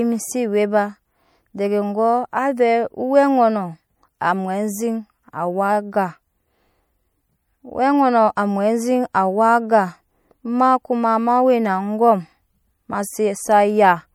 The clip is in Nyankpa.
se we ba dege gɔɔ awɛ ŋɔnɔ amwe aziŋ awak ga owɛ ŋonɔ amwe aziŋ awak ga owe nonɔ amwe aziŋ awak aga ma kuma ma we na angom se saya